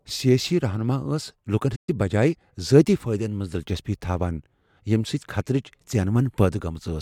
سیاسی رہنما ٲسہِ لٗكن بجٲیی ذاتی فایدس منز دِلچسپی تھوان ، ییمہِ سۭتۍ خطرٕچ ژینونہِ پٲدٕ گٲمژ ٲس